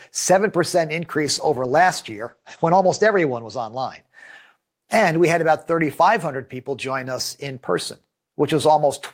7% increase over last year when almost everyone was online. And we had about 3,500 people join us in person, which was almost